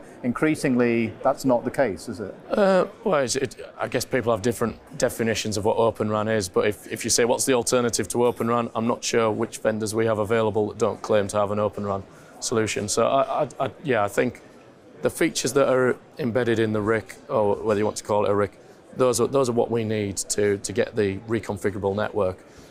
increasingly that's not the case, is it? Uh, well, it, I guess people have different definitions of what Open RAN is, but if, if you say what's the alternative to Open RAN, I'm not sure which vendors we have available that don't claim to have an Open RAN solution. So, I, I, I, yeah, I think the features that are embedded in the RIC, or whether you want to call it a RIC, those are, those are what we need to, to get the reconfigurable network.